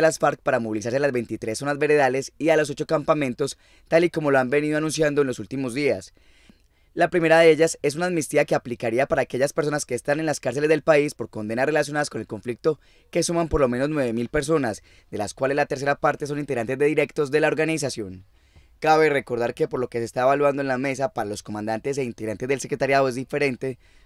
las FARC para movilizarse a las 23 zonas veredales y a los 8 campamentos, tal y como lo han venido anunciando en los últimos días. La primera de ellas es una amnistía que aplicaría para aquellas personas que están en las cárceles del país por condenas relacionadas con el conflicto, que suman por lo menos 9.000 personas, de las cuales la tercera parte son integrantes de directos de la organización. Cabe recordar que por lo que se está evaluando en la mesa para los comandantes e integrantes del secretariado es diferente,